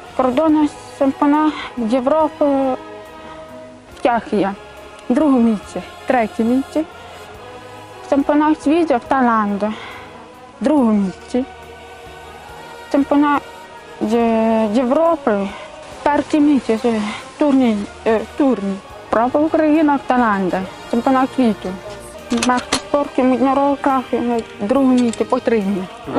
Кордони чемпіонат Європи місцях є. Друге місце, третє місце. Чемпіонат світу в Таїланді. другому місці, Чемпіонат е, Європи. Перше місце турнір, е, турнір. Права Україна в Таланді, Чемпіонат світу. Мешка спорту міжнародного крафі друге місце потрібно.